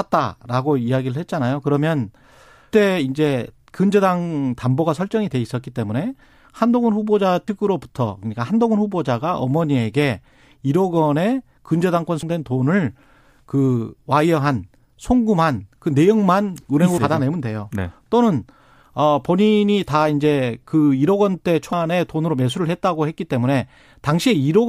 샀다라고 이야기를 했잖아요. 그러면 그때 이제 근저당 담보가 설정이 돼 있었기 때문에 한동훈 후보자 측으로부터 그러니까 한동훈 후보자가 어머니에게 1억 원의 근저당권 설정된 돈을 그 와이어한 송금한 그 내용만 은행으로부 받아내면 돼요. 네. 또는 어, 본인이 다 이제 그 1억 원대 초반에 돈으로 매수를 했다고 했기 때문에 당시에 1억